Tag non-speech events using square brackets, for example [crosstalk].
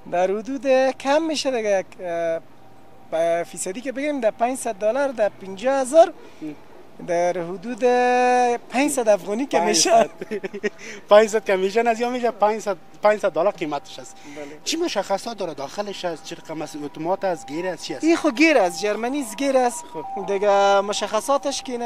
در حدود کم میشه دیگه فیصدی که بگیم در 500 دلار در 50000 در حدود 500 افغانی که میشه 500 [laughs] که میشه از یا میشه 500 500 دلار قیمتش است بله. چی مشخصات داره داخلش است چه رقم از اتومات است گیر است چی است این خو گیر است جرمنی است گیر است خب. دیگه مشخصاتش که نه